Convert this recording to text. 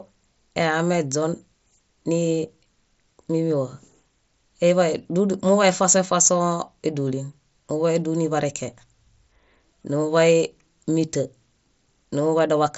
ehameźon nii- mímiwa eḃa- muḃay efasõ efasõ édulin: muḃay édulin breke, nimuḃay míta, numuḃadobakara.